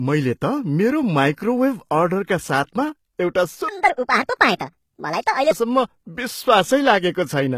मैले त मेरो माइक्रोवेभ अर्डरका साथमा एउटा सुन्दर उपहार पो पाएँ त। मलाई त अहिलेसम्म विश्वासै लागेको छैन।